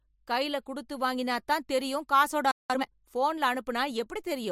கையில குடுத்து வாங்கினா தான் தெரியும் காசோட அருமை, போன்ல அனுப்பினா எப்படி தெரியும்?